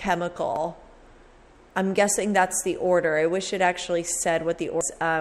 chemical. I'm guessing that's the order. I wish it actually said what the order Um,